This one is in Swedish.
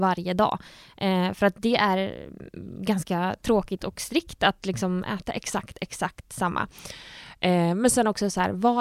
varje dag. Eh, för att det är ganska tråkigt och strikt att liksom äta exakt, exakt samma. Eh, men sen också så här, vad